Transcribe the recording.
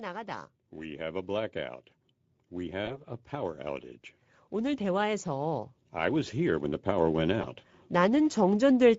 나가다. We have a blackout. We have a power outage. 오늘 대화에서 I was here when the power went out. 나는 정전될